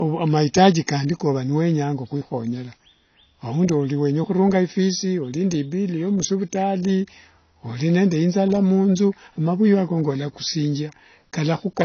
mahitaji kandi kovaniwenyanga hwikhonyera aundi ori ova niwenyanga khurunga ifisi, ori nende ibill ya musivitalii, ori nende injala munthu amavuyu ako ngolakusianga